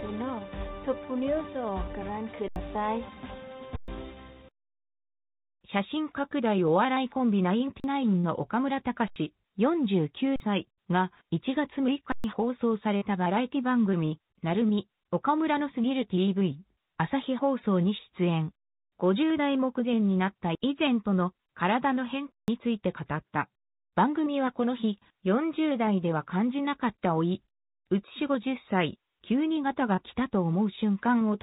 のトップニュースをご覧ください写真拡大お笑いコンビナインティナインの岡村隆史49歳が1月6日に放送されたバラエティ番組、なるみ、岡村のすぎる TV、朝日放送に出演。50代目前になった以前との体の変化について語った。番組はこの日、40代では感じなかった老い。うちし50歳、急に型が来たと思う瞬間を